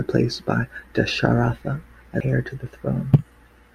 replaced by Dasharatha as heir to the throne.